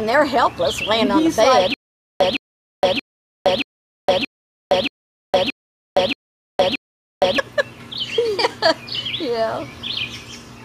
And they're helpless laying and on the bed. yeah.